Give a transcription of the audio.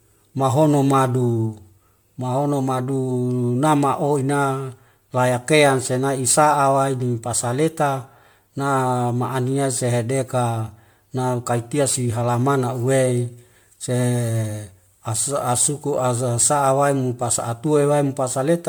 mahono madu mahono madu nama oina layak keang senai isa'a ding pasaleta na ma'ania sehedeka na kai tia si halammana uwei se as asuku azasa'awai mu pas antua waemu pasaleta